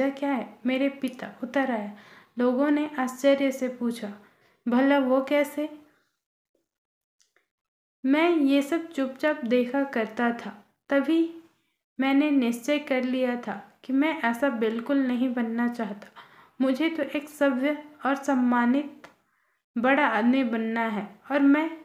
क्या है मेरे पिता उतर आया लोगों ने आश्चर्य से पूछा भला वो कैसे मैं ये सब चुपचाप देखा करता था तभी मैंने निश्चय कर लिया था कि मैं ऐसा बिल्कुल नहीं बनना चाहता मुझे तो एक सभ्य और सम्मानित बड़ा आदमी बनना है और मैं